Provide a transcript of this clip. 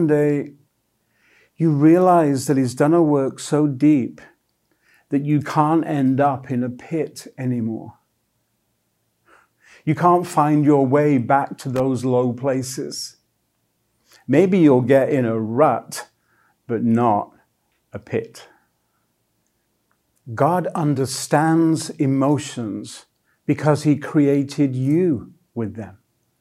day, you realize that he's done a work so deep that you can't end up in a pit anymore. You can't find your way back to those low places. Maybe you'll get in a rut, but not a pit. God understands emotions because he created you with them.